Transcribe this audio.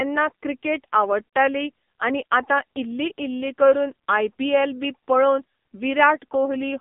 जेन्ना क्रिकेट आवडटाली आनी आता इल्ली इल्ली करून आयपिएल बी पळोवन विराट कोहली